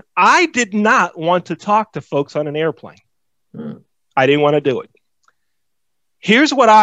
I did not want to talk to folks on an airplane. Mm. I didn't want to do it. Here's what I